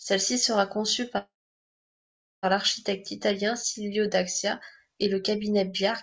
Celle-ci sera conçue par l'architecte italien Silvio d'Ascia et le cabinet Bjarke